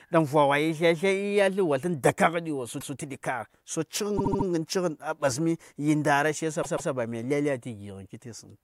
Dang vwa yi tlya-tlyai in ya slə wo slən dakaghədi wo sutuɗi ka:r so cighən ngən cighən ɓasmi yi nɗara shiyasa ba mya lya-lya tə gighən kitn vəŋ,